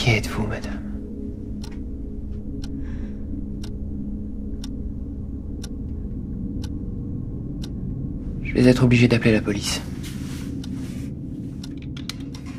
êtes-vous, madame les être obligés d'appeler la police.